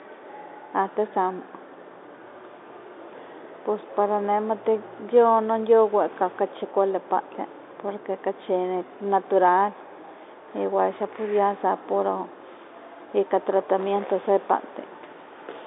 antes amo. Pus para neh mati non yowehka kachi kuali pahtli, porque kachi natural, iwa axan ya sa puro ika tratamiento se pahti,